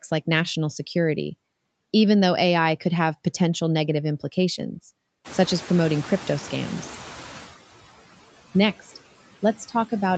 like national security, even though AI could have potential negative implications, such as promoting crypto scams. Next, let's talk about